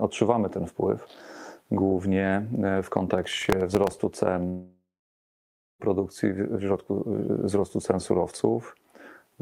odczuwamy ten wpływ głównie e, w kontekście wzrostu cen produkcji, e, wzrostu cen surowców. W